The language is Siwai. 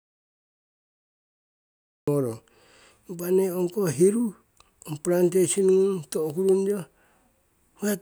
ongorong. Impah nee ong koh hiru, ong plantation gnung tohkurungyo ho hai